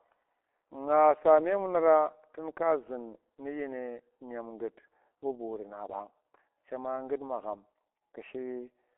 nga sa memunanra tunka yun nu dyine nu ngut buu buura ba chema nggut magham kishi